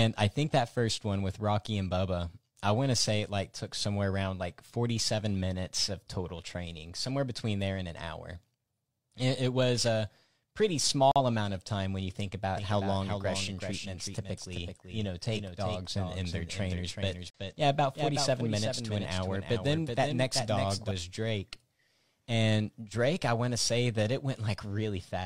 I think that first one with Rocky and Bubba, I want to say it like took somewhere around like 47 minutes of total training, somewhere between there and an hour. It, it, was a pretty small amount of time when you think about how long aggression treatments typically, you know, take dogs and, and their trainers. But yeah, about 47 minutes to an hour. But then that next dog was Drake. And Drake, I want to say that it went like really fast,